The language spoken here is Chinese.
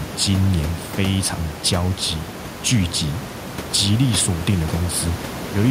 今年非常焦急、聚集、极力锁定的公司。”有一